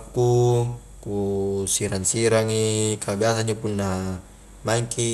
kappalaku, ku sirang-sirangi kabiasa injo punna maingki